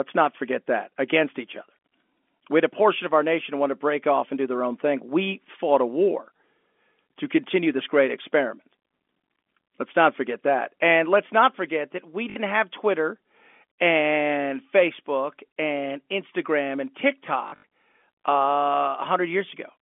let's not forget that, against each other. We had a portion of our nation want to break off and do their own thing. We fought a war to continue this great experiment. Let's not forget that. And let's not forget that we didn't have Twitter and Facebook and Instagram and TikTok uh, 100 years ago,